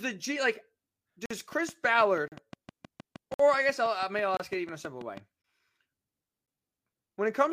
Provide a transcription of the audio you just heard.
the G like does Chris Ballard, or I guess I'll, I may ask it even a simple way. When it comes